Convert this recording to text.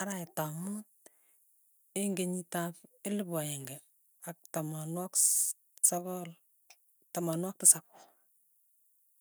arawet ap muut eng' kenyit ap elipu aeng'e ak tamanwagik sogol tamanwagik tisap,